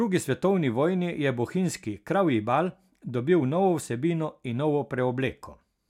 drugi svetovni vojni je bohinjski Kravji bal dobil novo vsebino in novo preobleko.